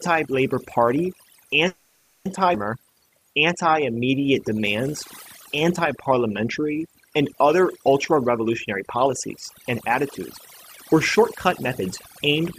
anti labor party, anti farmer, anti immediate demands, anti parliamentary, and other ultra revolutionary policies and attitudes were shortcut methods aimed